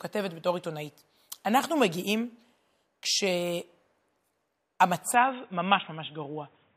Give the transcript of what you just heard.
כתבת, בתור עיתונאית. אנחנו מגיעים כשהמצב ממש ממש גרוע.